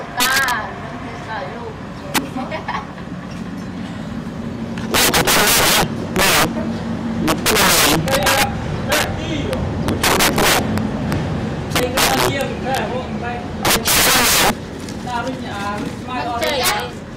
លោកតានឹងធ្វើស្រោចលោកអូធំធំមែនណាមើលលោកប៉ាន់អានីចង់3ធ្នប់សិតប៉ក់នេះអានេះចាស់ហ្នឹងញោមចា